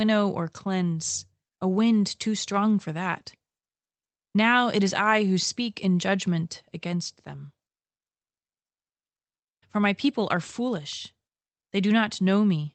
winnow or cleanse, a wind too strong for that. Now it is I who speak in judgment against them. For my people are foolish. They do not know me.